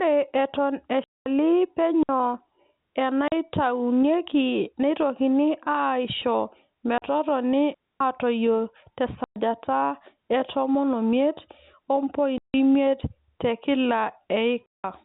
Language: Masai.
Ore Eton eshali penyo eenaitaunueki neitokini aaisho metotoni aatoyu te sajata e tomon omiet ompointi imiet te kila eika.